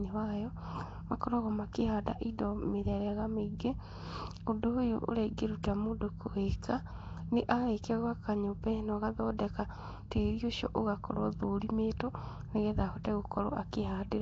wayo, makoragwo makĩhanda indo mĩthemba mĩingĩ. Ũndũ ũyũ ũrĩa ingĩruta mũndũ kũwĩka, nĩ arĩkia gwaka nyũmba ĩno agathondeka tĩri ũcio ũgakorwo ũthũrimĩtwo, nĩgetha ahote gũkorwo akĩhandĩra